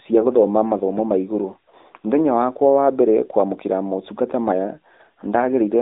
cia gũthoma mathomo ma igũrũ , mũthenya wakwa wa mbere kwa mũkĩra motungata maya nĩndagereire